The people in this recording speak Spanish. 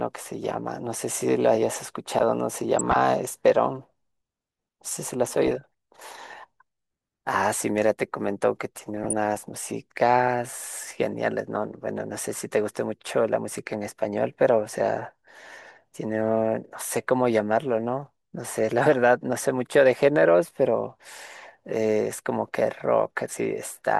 ¿no? Que se llama, no sé si lo hayas escuchado, no se llama Esperón, no sé si lo has oído. Ah, sí, mira, te comentó que tiene unas músicas geniales, ¿no? Bueno, no sé si te guste mucho la música en español, pero, o sea, tiene, un- no sé cómo llamarlo, ¿no? No sé, la verdad, no sé mucho de géneros, pero eh, es como que rock, así